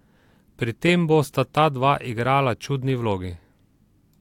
Pri tem bosta ta dva igrala čudni vlogi.